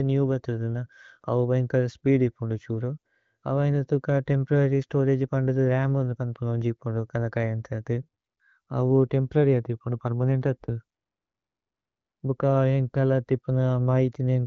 New ബത്രുദന അവു ബന്കര। സ്പീദി പുന്ദു ഛുരു അവൈനു ഥുക തേമ്പോരര്യ്। സ്തോരഗേ പന്ദിഥു രമു ന പന്പുനനു ജിപുന്ദു। ഗനക യന്ത്ര അഥു അവു തേമ്പോരര്യ് അഥു ജിപുന്ദു। പേര്മനേന്ത് അഥു ഭുക ഏന്കല തിപുന മായിഥിന।